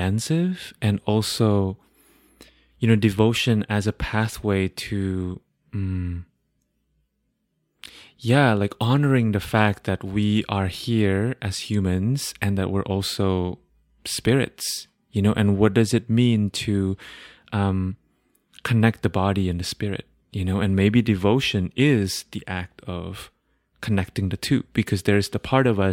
expansive and also you know devotion as a pathway to hmm, yeah, like honoring the fact that we are here as humans and that we're also spirits, you know, and what does it mean to um, connect the body and the spirit, you know, and maybe devotion is the act of connecting the two because there's the part of us